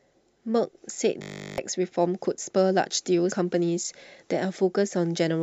Merck said tax reform could spur large deals companies that are focused on general